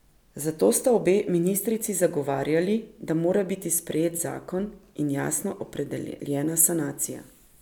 Zato sta obe ministrici zagovarjali, da mora biti sprejet zakon in jasno opredeljena sanacija.